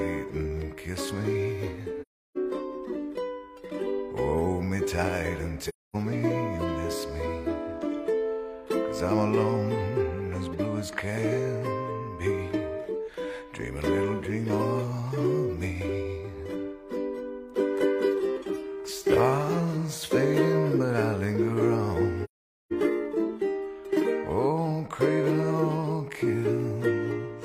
and kiss me Hold me tight and me miss me Cause I'm alone as blue as can be Dream a little dream of me Stars fade but I linger on Oh, craving your kills.